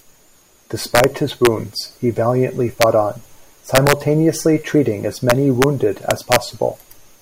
Despite his wounds, he valiantly fought on, simultaneously treating as many wounded as possible.